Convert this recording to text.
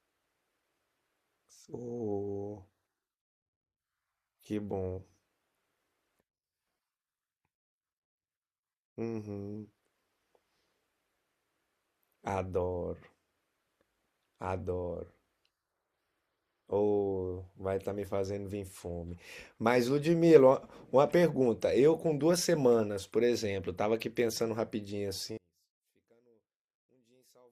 Oh, que bom. Uhum. Adoro, adoro. Ou vai estar me fazendo vir fome. Mas, Ludmila, uma uma pergunta. Eu, com duas semanas, por exemplo, estava aqui pensando rapidinho assim, s- ficando um dia em